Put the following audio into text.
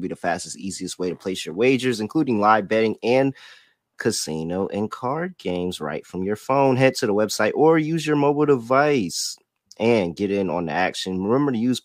be the fastest, easiest way to place your wagers, including live betting and casino and card games right from your phone. Head to the website or use your mobile device and get in on the action. Remember to use